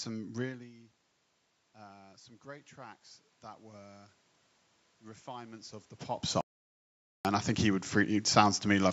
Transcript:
some really uh, some great tracks that were refinements of the pop song. and I think he would free, it sounds to me like